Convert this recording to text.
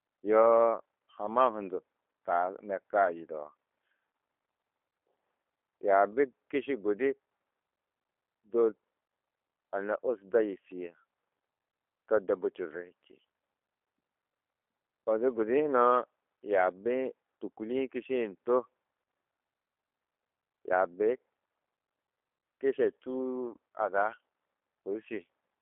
Yoo hamam hundu taa nerkaa yidao. Yaabi kiši gudi du anna ôsurda yîsie to de bu čirri hi čî. Odu gudi hunã yaabi-ĩ tûkuli-ĩ kiši-ĩ du yaabi kiša čûu ada hôsči